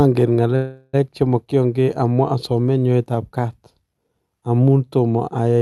Mangen ng'aleek chemakyankee amwaa asomeen nyoetab kaat , amuun tomo ayaai